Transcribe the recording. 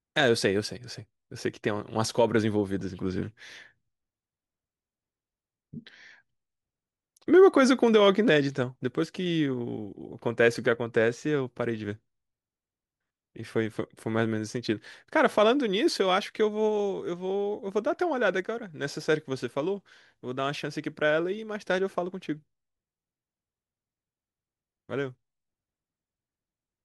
Ah, eu sei, eu sei, eu sei. Eu sei que tem um- umas cobras envolvidas, inclusive. Mesma coisa com The Walking Dead, então. Depois que o- acontece o que acontece, eu parei de ver. E foi, foi, foi mais ou menos esse sentido. Cara, falando nisso, eu acho que eu vou, eu vou, eu vou dar até uma olhada agora nessa série que você falou. Vou dar uma chance aqui pra ela e mais tarde eu falo contigo. Valeu.